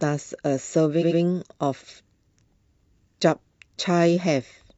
does a serving of Japchae have